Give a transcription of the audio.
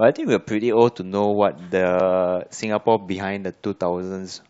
but I think we're pretty old to know what the Singapore behind the two thousands